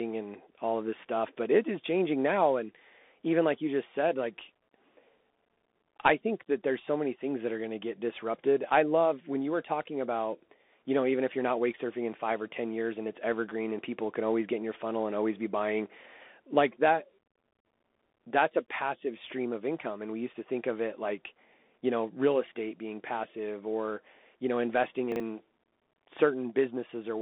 and all of this stuff, but it is changing now, and even like you just said, like I think that there's so many things that are going to get disrupted. I love when you were talking about you know, even if you're not wake surfing in five or 10 years and it's evergreen and people can always get in your funnel and always be buying like that, that's a passive stream of income. And we used to think of it like, you know, real estate being passive or, you know, investing in certain businesses or